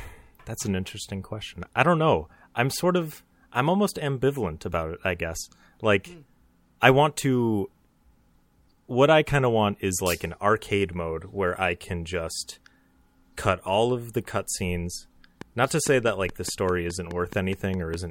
That's an interesting question. I don't know. I'm sort of, I'm almost ambivalent about it, I guess. Like, I want to, what I kind of want is like an arcade mode where I can just cut all of the cutscenes. Not to say that like the story isn't worth anything or isn't